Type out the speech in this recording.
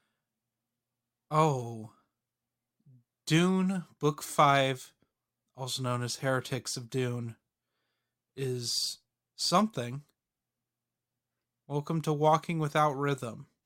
Oh. Dune, Book 5, also known as Heretics of Dune, is something. Welcome to Walking Without Rhythm.